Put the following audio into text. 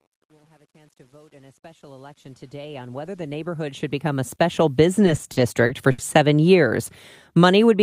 will have a chance to vote in a special election today on whether the neighborhood should become a special business district for seven years. Money would be